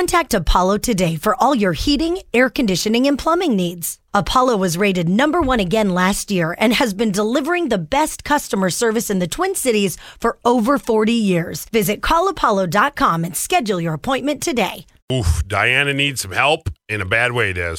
Contact Apollo today for all your heating, air conditioning, and plumbing needs. Apollo was rated number one again last year and has been delivering the best customer service in the Twin Cities for over 40 years. Visit callapollo.com and schedule your appointment today. Oof, Dianna needs some help in a bad way, Des.